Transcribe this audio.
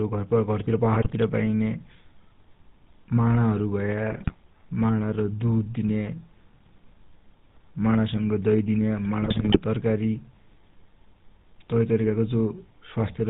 घरतिर पहाडतिर पाइन्या माडाहरु भया, माडा र दुध दिन्या, माडासंग दहि दिन्या, माडासंग तरकारी, तै तरिकाको जो स्वास्थ्यलाई